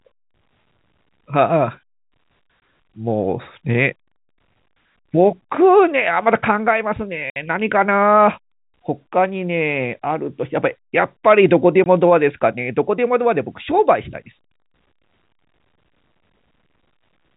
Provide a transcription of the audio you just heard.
ああ、もうね、僕ね、あ、まだ考えますね。何かな。他にね、あるとし、やっぱり、やっぱりどこでもドアですかね。どこでもドアで僕、商売したいです。